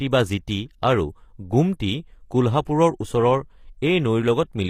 বা জিতি আৰু গোমতী কোলহাপুৰৰ ওচৰৰ এই নৈৰ লগত